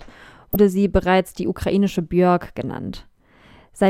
wurde sie bereits die ukrainische Björk genannt. Seit